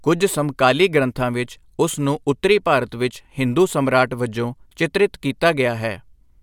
ਕੁੱਝ ਸਮਕਾਲੀ ਗ੍ਰੰਥਾਂ ਵਿੱਚ, ਉਸ ਨੂੰ ਉੱਤਰੀ ਭਾਰਤ ਵਿੱਚ ਹਿੰਦੂ ਸਮਰਾਟ ਵਜੋਂ ਚਿਤਰਿਤ ਕੀਤਾ ਗਿਆ ਹੈ।